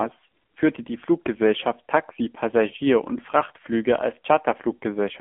führte die Fluggesellschaft Taxi-, Passagier- und Frachtflüge als Charterfluggesellschaft